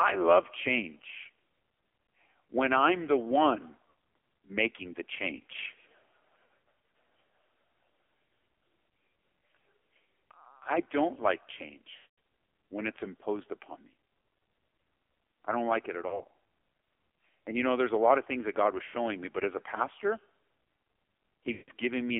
I love change when I'm the one making the change. I don't like change when it's imposed upon me. I don't like it at all. And you know, there's a lot of things that God was showing me, but as a pastor, He giving me